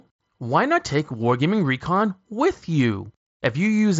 Why not take Wargaming Recon with you? If you use